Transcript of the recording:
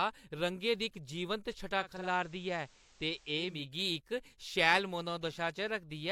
रंगें दी इक जीवंत छटा खलारदी ऐ ते एह् मिगी इक शैल मनोदशा च रखदी